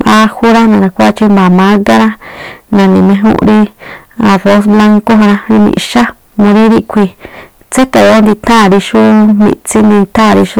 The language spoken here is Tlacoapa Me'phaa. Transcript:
ájú rá, na̱ra̱khuáá chímba̱a̱ mágá rá, nani̱ méjú ríí arrós blákú ja rá rí miꞌxá murí ríꞌkhui̱ tsékayóó nditháa̱n rí xú miꞌtsí